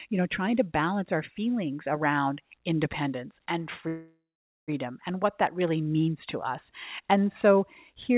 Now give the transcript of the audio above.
you know trying to balance our feelings around independence and freedom and what that really means to us and so here